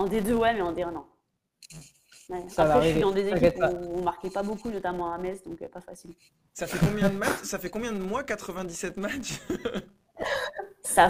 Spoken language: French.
D2, ouais, mais en D1, non. Après, je suis dans des équipes où on marquait pas beaucoup, notamment à Metz, donc euh, pas facile. Ça fait de Ça fait combien de mois 97 matchs ça